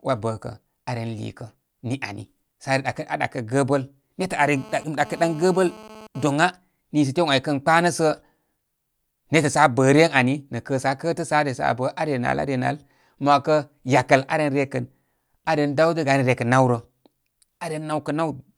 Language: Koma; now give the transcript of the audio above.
wa bəkə aa ren liikə. Ni ani, sə re ɗakə aa ɗakə gəbəl. Nétə ari mi ɗakərɗan gəbəl doŋa nisə tew ən ai kən kpanə sə nétə sə aa bə ryə ani nə kəsə sə aa kətə sə aresə abə, are nə al, are nə al, are nə al, mə wakə yakəl aren re kə, aren daw dəgə are rekə naw rə. Aren nawkə naw